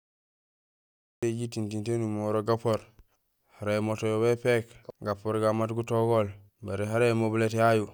jitétéy jitiiŋ tiin taan umiir mé urok gapor, ara émoto ho bépéék gapoor gagu maat gutogool, baré hara émobiléét yayu